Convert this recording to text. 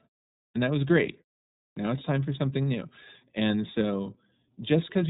And that was great. Now it's time for something new. And so just because